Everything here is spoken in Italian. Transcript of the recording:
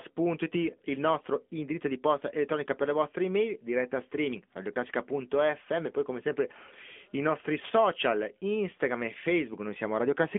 il nostro indirizzo di posta elettronica per le vostre email diretta streaming radioclassica.fm poi come sempre i nostri social Instagram e Facebook noi siamo Radio Classica